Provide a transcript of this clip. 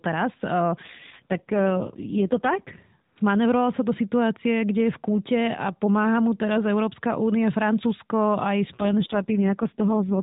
doteraz. E, tak e, je to tak? Manevroval sa do situácie, kde je v kúte a pomáha mu teraz Európska únia, Francúzsko aj Spojené štáty nejako z toho s